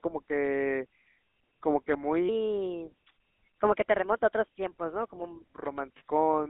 como que, como que muy, como que te remonta a otros tiempos, ¿no? Como un romanticón,